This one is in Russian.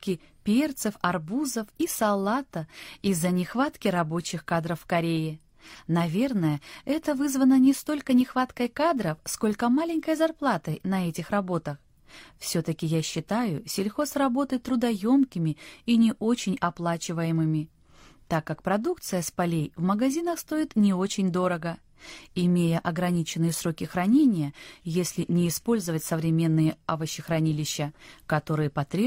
перцев, арбузов и салата из-за нехватки рабочих кадров в Корее. Наверное, это вызвано не столько нехваткой кадров, сколько маленькой зарплатой на этих работах. Все-таки я считаю сельхозработы трудоемкими и не очень оплачиваемыми, так как продукция с полей в магазинах стоит не очень дорого. Имея ограниченные сроки хранения, если не использовать современные овощехранилища, которые потребуют